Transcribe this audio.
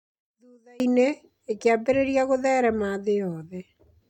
Thutha-inĩ, ĩkĩambĩrĩria gutherema thĩ yothe.